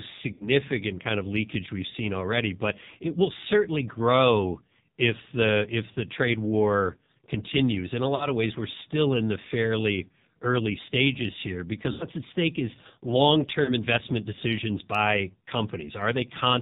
most significant kind of leakage we've seen already. But it will certainly grow if the if the trade war continues. In a lot of ways, we're still in the fairly early stages here because what's at stake is long term investment decisions by companies. Are they